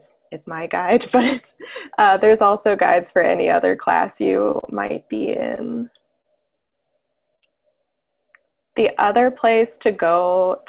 it's my guide, but uh, there's also guides for any other class you might be in. The other place to go